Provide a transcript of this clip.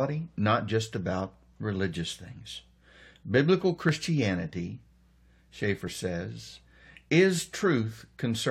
not just about religious things. Biblical Christianity, Schaeffer says, is truth concerning